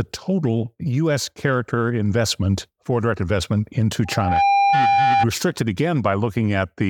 total U.S. character investment, foreign direct investment into China. You'd, you'd restrict it again by looking at